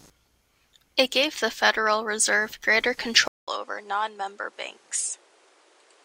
It gave the Federal Reserve greater control over non-member banks.